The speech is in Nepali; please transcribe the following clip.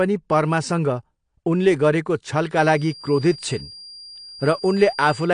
पनि पर्मासँग उनले गरेको छलका लागि क्रोधित छिन् र उनले आफूलाई